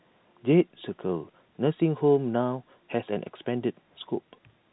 jade circle nursing home now has an expanded scope